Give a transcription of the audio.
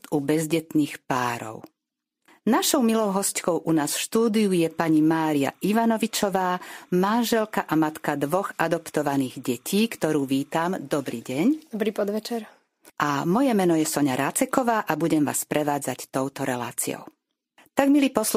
u bezdetných párov. Našou milou hostkou u nás v štúdiu je pani Mária Ivanovičová, manželka a matka dvoch adoptovaných detí, ktorú vítam. Dobrý deň. Dobrý podvečer. A moje meno je Sonia Ráceková a budem vás prevádzať touto reláciou. Tak, milí